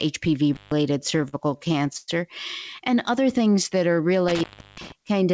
HPV related cervical cancer, and other things that are really kind